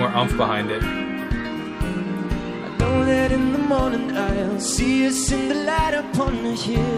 more umph behind it. I know that in the morning I'll see us in the light upon the hill